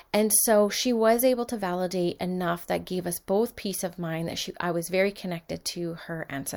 And so she was able to validate enough that gave us both peace of mind that she, I was very connected to her ancestor.